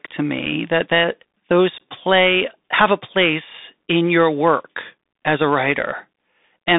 to me that, that those play have a place in your work as a writer. And